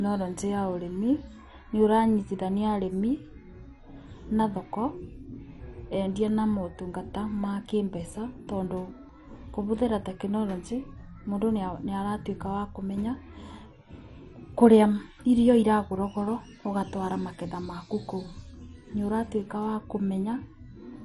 tekinoronjĩ ya ũrĩmi nĩũranyitithania arĩmi na thoko, endia na motungata ma kĩmbeca, tondũ kũhũthĩra tekinoronjĩ mũndũ nĩaratuĩka wa kũmenya kũrĩa irio iragũrwo goro ũgatwara magetha maku kũo. Nĩũratuĩka wakũmenya